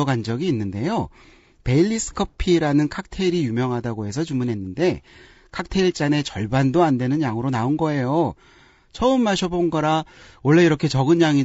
간 적이 있는데요. 베일리스 커피라는 칵테일이 유명하다고 해서 주문했는데 칵테일 잔의 절반도 안 되는 양으로 나온 거예요. 처음 마셔본 거라 원래 이렇게 적은 양인지